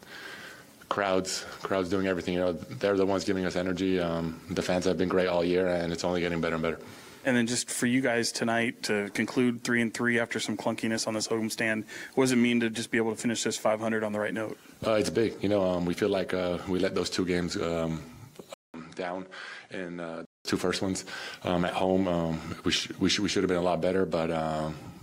crowds, crowds doing everything. You know, they're the ones giving us energy. Um, the fans have been great all year, and it's only getting better and better. And then just for you guys tonight to conclude three and three after some clunkiness on this home stand, what does it mean to just be able to finish this 500 on the right note? Uh, it's big. You know, um, we feel like uh, we let those two games um, um, down in uh, those two first ones um, at home. Um, we, sh- we, sh- we should have been a lot better, but um,